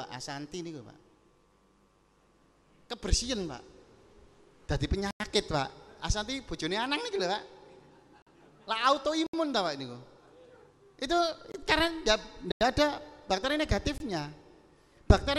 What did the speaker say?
asanti nih Pak. Kebersihan, Pak. Jadi penyakit, Pak. Asanti bojone anang nih Pak lah autoimun tahu ini kok. Itu karena tidak ada bakteri negatifnya. Bakteri